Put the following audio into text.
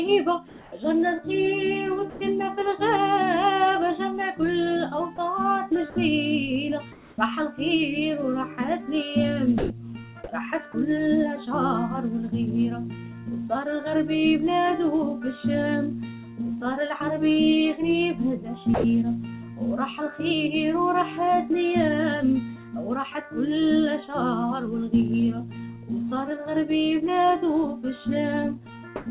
جرنا الخير وسكننا في الغابة جرنا كل أوساط الجليلة راح الخير وراحت الأيام راحت كل شهر والغيرة وصار الغربي بلاده في الشام وصار العربي يغني بهذا الشيرة وراح الخير وراحت ليام وراحت كل شهر والغيرة وصار الغربي بلاده في الشام